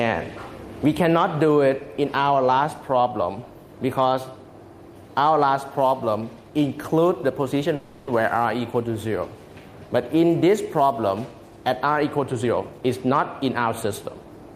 can. We cannot do it in our last problem because our last problem include the position where r equal to 0. But in this problem, at r equal to 0, is not in our system.